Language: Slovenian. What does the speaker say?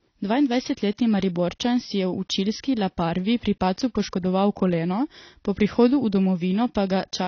Dvaindvajsetletni Mariborčan si je v čilski La Parvi pri padcu poškodoval koleno, po prihodu v domovino pa ga